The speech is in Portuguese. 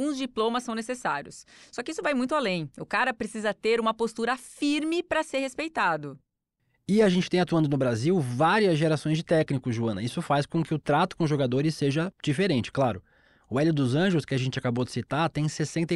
diplomas são necessários. Só que isso vai muito além. O cara precisa ter uma postura firme para ser respeitado. E a gente tem atuando no Brasil várias gerações de técnicos, Joana. Isso faz com que o trato com os jogadores seja diferente, claro. O Hélio dos Anjos, que a gente acabou de citar, tem 64